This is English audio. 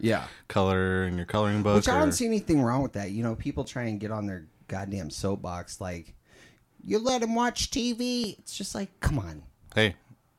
yeah. color in your coloring book. Which I don't see anything wrong with that. You know, people try and get on their goddamn soapbox like, you let them watch TV. It's just like, come on. Hey,